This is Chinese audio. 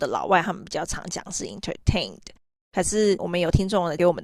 的老外他们比较常讲是 entertained，可是我们有听众给我们